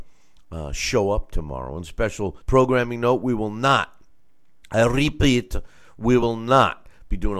uh, show up tomorrow. And special programming note: we will not. I repeat, we will not be doing a